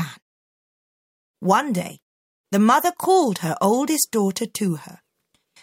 One day, the mother called her oldest daughter to her.